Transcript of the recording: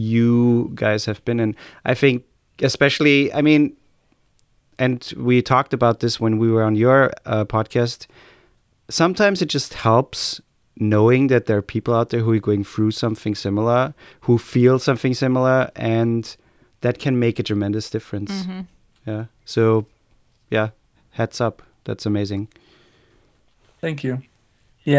you guys have been in. I think, especially, I mean, and we talked about this when we were on your uh, podcast. Sometimes it just helps knowing that there are people out there who are going through something similar, who feel something similar, and that can make a tremendous difference. Mm-hmm. Yeah. So, yeah, heads up. That's amazing. Thank you. Yeah,